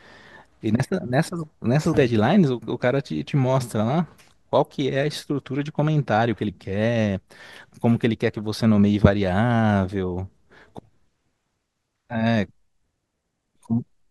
E nessa, nessas nessas guidelines o, o cara te, te mostra lá qual que é a estrutura de comentário que ele quer, como que ele quer que você nomeie variável. É,